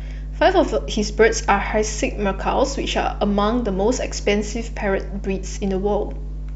five of his birds are hyacinth macaws which are among the most expensive parrot breeds in the world